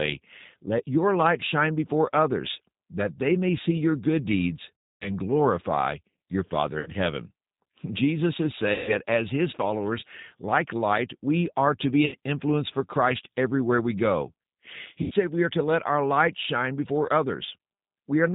way, let your light shine before others, that they may see your good deeds and glorify your Father heaven. Jesus is saying that as his followers, like light, we are to be influence for Christ everywhere we go. He said we are to let our light shine before others. We are